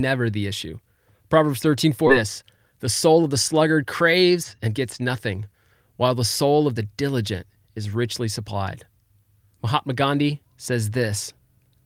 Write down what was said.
never the issue. Proverbs 13 4 this The soul of the sluggard craves and gets nothing, while the soul of the diligent is richly supplied. Mahatma Gandhi says this